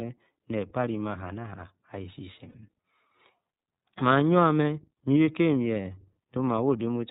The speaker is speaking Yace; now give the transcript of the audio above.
Ekpari maa-ha, na haa, ayisi-si mee, man nyaa mee, mi-iwi-kem, yee, mo maa awaa odemostie